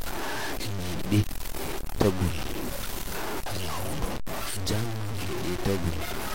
neɗe da gun haŋa undu, jaŋa neɗe dagun